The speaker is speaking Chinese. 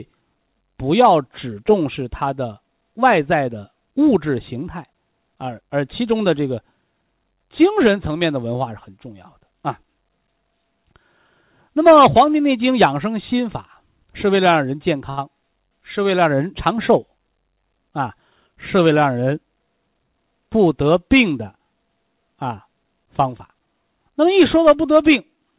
不要只重视它的外在的物质形态，而而其中的这个。精神层面的文化是很重要的啊。那么，《黄帝内经》养生心法是为了让人健康，是为了让人长寿，啊，是为了让人不得病的啊方法。那么，一说到不得病，